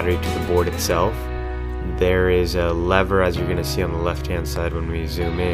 battery to the board itself there is a lever as you're going to see on the left hand side when we zoom